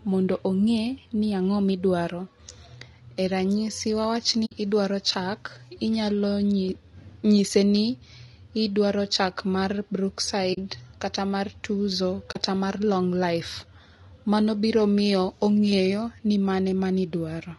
mondo ong'e ni ang'o midwaro. Ranyisi wawachni idwaro chak inyalo nyise ni idwaro chak mar brookside kata mar tuzo kata mar long life. Mano biro miyo ong'eyo ni mane mani dwaro.